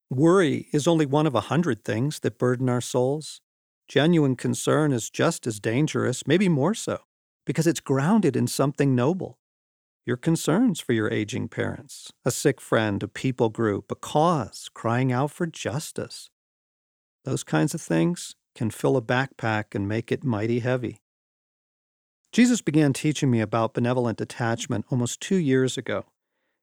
Worry is only one of a hundred things that burden our souls. Genuine concern is just as dangerous, maybe more so, because it's grounded in something noble. Your concerns for your aging parents, a sick friend, a people group, a cause crying out for justice. Those kinds of things can fill a backpack and make it mighty heavy. Jesus began teaching me about benevolent detachment almost two years ago.